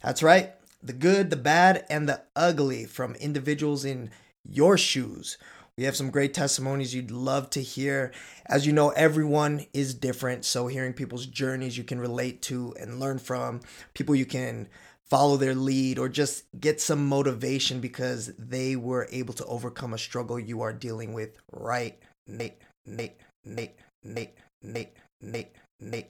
That's right, the good, the bad, and the ugly from individuals in your shoes. We have some great testimonies you'd love to hear. As you know, everyone is different. So, hearing people's journeys you can relate to and learn from, people you can follow their lead or just get some motivation because they were able to overcome a struggle you are dealing with right now.